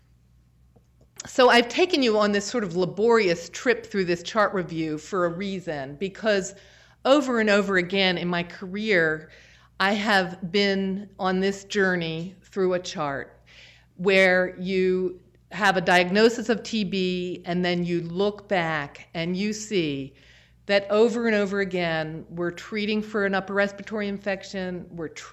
So I've taken you on this sort of laborious trip through this chart review for a reason, because over and over again in my career, I have been on this journey through a chart where you have a diagnosis of TB and then you look back and you see that over and over again we're treating for an upper respiratory infection, we're